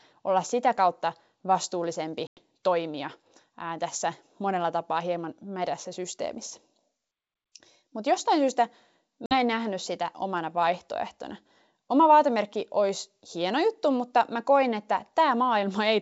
olla sitä kautta vastuullisempi toimija ää, tässä monella tapaa hieman mädässä systeemissä. Mutta jostain syystä mä en nähnyt sitä omana vaihtoehtona. Oma vaatemerkki olisi hieno juttu, mutta mä koin, että tämä maailma ei